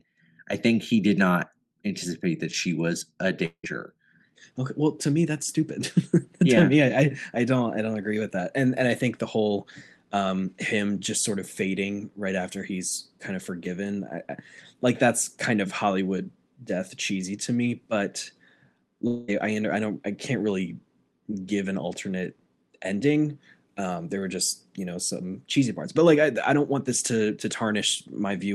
I think he did not anticipate that she was a danger. Okay, well, to me that's stupid. yeah. to me, I, I don't I don't agree with that, and and I think the whole um, him just sort of fading right after he's kind of forgiven, I, I, like that's kind of Hollywood death cheesy to me. But like I I I don't I can't really give an alternate ending. Um, there were just you know some cheesy parts, but like I, I don't want this to to tarnish my view